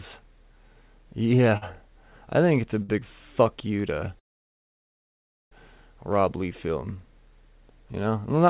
Yeah, I think it's a big fuck you to Rob Liefeld. You know, well, not